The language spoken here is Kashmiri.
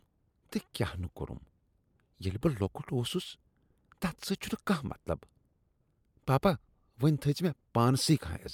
تہٕ کیٛاہ نہٕ کوٚرم ییٚلہ بہٕ لۄکٹ اوسس، تتھ سۭتۍ چھنہٕ کانہہ مطلب، پاپا وۄنۍ تھاو پانسٕے کانٛہہ